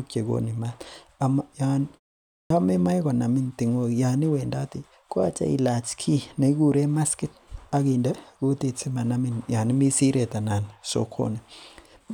chegonu maat. Yoon memoe Konamin ting'oek Yoon iwendati koyache ilach ki nekikuren maskit akinde kutit simanamin Yoon immi Siret anan sokoni